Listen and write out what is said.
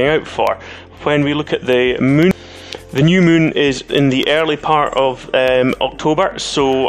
out for. When we look at the moon, the new moon is in the early part of um, October, so